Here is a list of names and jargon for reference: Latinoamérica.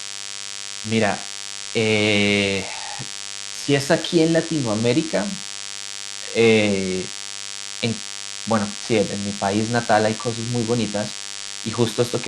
Mira, eh, si es aquí en Latinoamérica, eh, en, bueno, sí, en, en mi país natal hay cosas muy bonitas y justo esto que